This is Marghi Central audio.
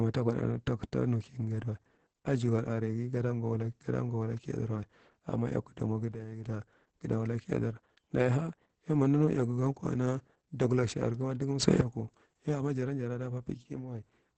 ta wula, wai ma ta muki ngadiwa. Ajiuar argi gadangwa wulan kiyardarwa. Amma eyaku damwagi dayi gada wula, gada wula kiyadar dayi ha yo manida nu eyakugankwa na, dagulashi aregama, dagamso eyalen. Yo amma jaren, jarara pakiwa,